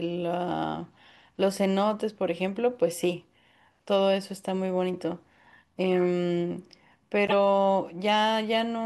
la- los cenotes, por ejemplo, pues sí, todo eso está muy bonito. Em, pero ya, ya